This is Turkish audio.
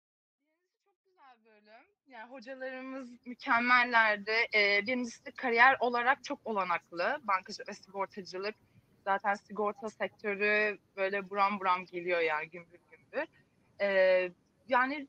Birincisi çok güzel bölüm. Yani hocalarımız mükemmellerdi. Ee, birincisi de kariyer olarak çok olanaklı. Bankacılık ve sigortacılık. Zaten sigorta sektörü böyle buram buram geliyor yani gümbür gümbür. Ee, yani